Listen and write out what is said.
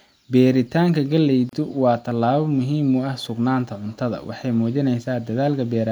beeritanga kaleeydo wa tilabo muhim aah suqnanata cunthata waxay mujineysah dalathlka